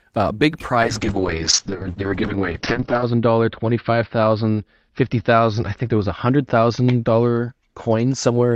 uh, big prize giveaways. They were they were giving away ten thousand dollar, twenty five thousand, fifty thousand. I think there was a hundred thousand dollar coin somewhere